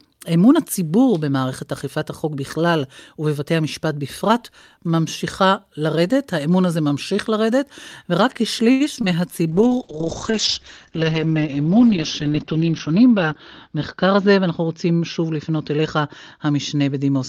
אמון הציבור במערכת אכיפת החוק בכלל ובבתי המשפט בפרט ממשיכה לרדת, האמון הזה ממשיך לרדת, ורק כשליש מהציבור רוכש להם אה, אמון. יש נתונים שונים במחקר הזה, ואנחנו רוצים שוב לפנות אליך, המשנה בדימוס